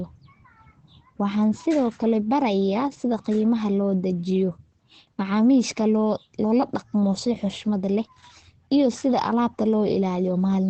waxan sithokale baraya sitha qima lo dajiyo macamishka loladaqmo si xoshmaad leh, iyo sitha alabta lo ilaliyo